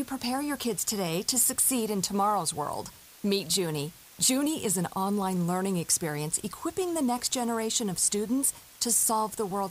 prepare your kids today to succeed in tomorrow's world? Meet Junie. Junie is an online learning experience equipping the next generation of students to solve the world's